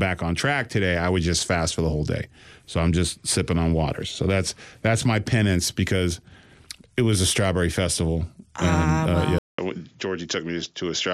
back on track today, I would just fast for the whole day. So I'm just sipping on waters. So that's that's my penance because it was a strawberry festival um, uh, yeah, went, Georgie took me to a